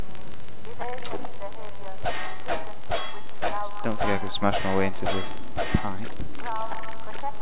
Don't think I can smash my way into the pipe.